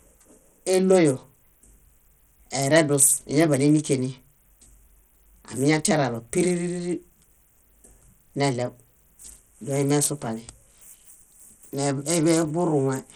ániloyo, eredus, éñaḃanendikeni. Amiñatiaralo, piriririp, neɭew doimiesupali. Neb- éḃe burũẽ.